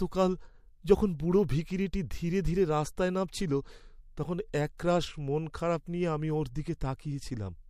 গতকাল যখন বুড়ো ভিখিরিটি ধীরে ধীরে রাস্তায় নামছিল তখন একরাশ মনখারাপ নিয়ে আমি ওর দিকে তাকিয়ে ছিলাম।